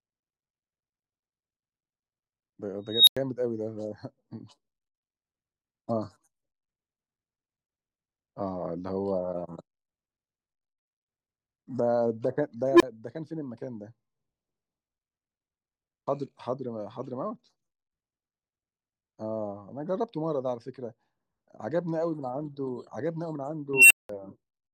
ده ده جامد قوي ده ده- اه اه اللي هو ده ده كان ده ده كان فين المكان ده حضر حضر حضر موت اه انا جربته مره ده على فكره عجبني قوي من عنده عجبني قوي من عنده ال...